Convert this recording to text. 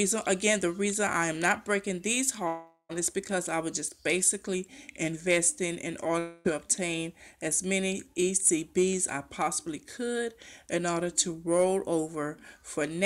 reason, again, the reason I am not breaking these hauls is because I was just basically investing in order to obtain as many ECBs I possibly could in order to roll over for